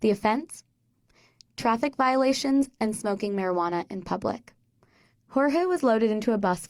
The offense? Traffic violations and smoking marijuana in public. Jorge was loaded into a bus